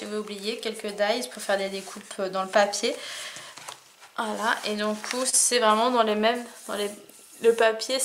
j'avais oublié quelques dies pour faire des découpes euh, dans le papier. Voilà, et donc c'est vraiment dans les mêmes, le papier